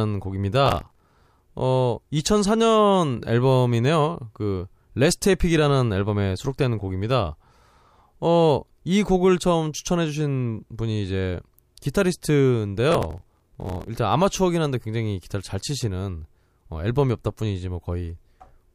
곡입니다. 어, 2004년 앨범이네요. 그 레스트 에픽이라는 앨범에 수록되는 곡입니다. 어, 이 곡을 처음 추천해 주신 분이 이제 기타리스트인데요. 어, 일단 아마추어긴 한데 굉장히 기타를 잘 치시는 어, 앨범이 없다 뿐이지 뭐 거의